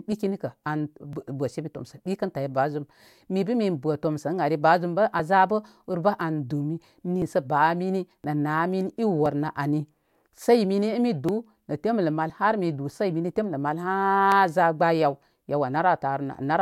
bikini kə an bəsebe tomsə ɓikənta ba zum mi bə min bə' tomsə ən ari ba zum bə an za bə urbə an du ni sə ba mini nə na mini i wər nə ani sey mini in mi du' nə temlə mal har mi du sey mini temlə mal hahhh za gbə yaw a narə tary a narə